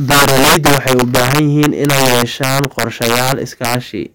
Beeralayda waxay u baahan yihiin inay yeeshaan qorshayaal iskaashi.